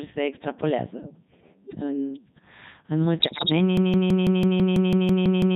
se extrapolează în, în multe domenii,